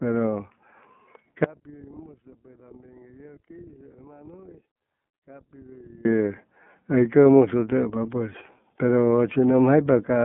pero capi ʉn musʉ pe tambien ye yʉqui'is ye hermanuis cap pid hʉy cʉmusʉtʉpa pues pero ʉchi ʉn nʉmjaipa ca